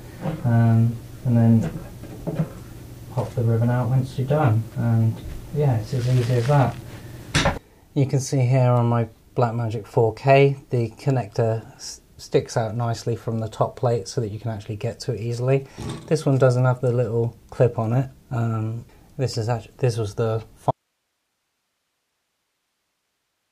Um, and then pop the ribbon out once you're done. And yeah, it's as easy as that. You can see here on my Blackmagic 4K, the connector sticks out nicely from the top plate so that you can actually get to it easily. This one doesn't have the little clip on it. Um, this is actually, this was the final